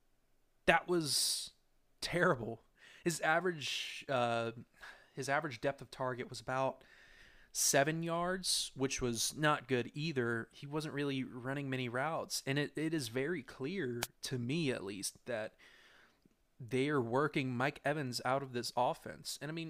That was terrible. His average uh, his average depth of target was about seven yards, which was not good either. He wasn't really running many routes, and it, it is very clear to me, at least, that they are working Mike Evans out of this offense. And I mean,